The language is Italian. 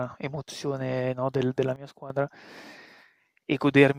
emozione, no, del- della mia squadra e